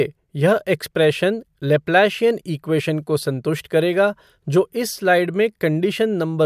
यह expression Laplacian equation को संतुष्ट करेगा जो इस स्लाइड में कन्डिशन नंबर